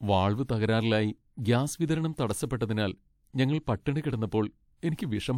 Valve തകരാറിലായി gas വിതരണം തടസ്സപ്പെട്ടതിനാൽ ഞങ്ങൾ പട്ടിണി കിടന്നപ്പോൾ എനിക്ക് വിഷമമായി.